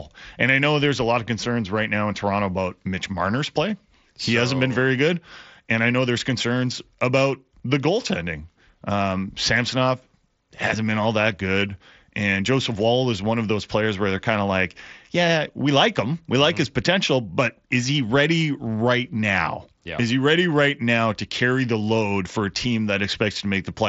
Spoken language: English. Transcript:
And I know there's a lot of concerns right now in Toronto about Mitch Marner's play. He so. hasn't been very good. And I know there's concerns about the goaltending. Um, Samsonov hasn't been all that good. And Joseph Woll is one of those players where they're kind of like, yeah, we like him. We like mm-hmm. his potential, but is he ready right now? Yeah. Is he ready right now to carry the load for a team that expects to make the